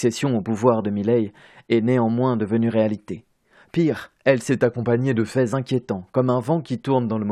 L'accession au pouvoir de Milley est néanmoins devenue réalité. Pire, elle s'est accompagnée de faits inquiétants, comme un vent qui tourne dans le